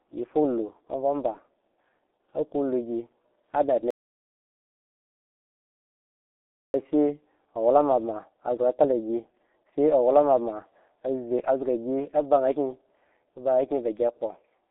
gi fulu ombaba aku ulu gir adnadne sow lama bad azga kala gi siowlama ban zi azgagi eba mhakyin eba mha kyin bagi kpo